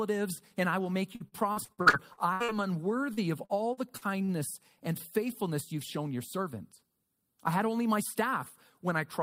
relatives, and I will make you prosper. I am unworthy of all the kindness and faithfulness you've shown your servant. I had only my staff when I